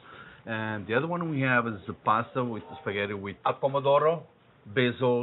And the other one we have is the pasta with the spaghetti with al pomodoro, basil,